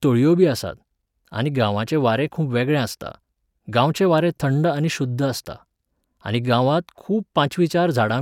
तळयोबी आसतात, आनी गांवाचें वारें खूब वेगळें आसता, गांवचें वारें थंड आनी शुद्ध आसता, आनी गांवांत खूब पांचवीचार झाडांबी